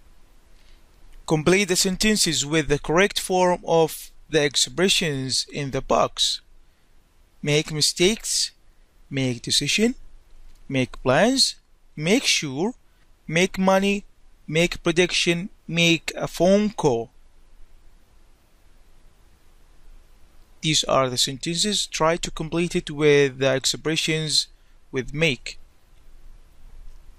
Complete the sentences with the correct form of the expressions in the box. Make mistakes, make decision, make plans, make sure, make money, make prediction, make a phone call. These are the sentences. Try to complete it with the expressions with make.